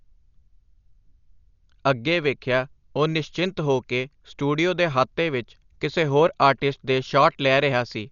ਅਗੇ ਵੇਖਿਆ ਉਹ ਨਿਸ਼ਚਿੰਤ ਹੋ ਕੇ ਸਟੂਡੀਓ ਦੇ ਹਾਤੇ ਵਿਚ ਕਿਸੇ ਹੋਰ ਆਰਟਿਸਟ ਦੇ ਸ਼ਾਟ ਲੈ ਰਿਹਾ ਸੀ.